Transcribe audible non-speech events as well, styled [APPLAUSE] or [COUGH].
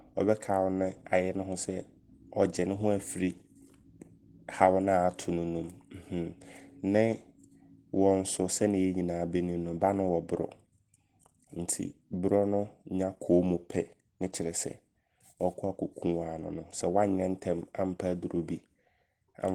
Ɔbɛka wo ne ayɛ ne ho sɛ, ɔɔgye ne ho afiri haw no a ato no mu. [HESITATION] Ne wɔ nso sɛnea yɛnyinaa bɛnim no bɛano wɔ borɔ. Nti borɔ no nya kɔ wo mu pɛ ne kyerɛ sɛ ɔɔkɔ akɔku woaa no no. Sɛ woanyɛ ntɛm ampɛ aduro bi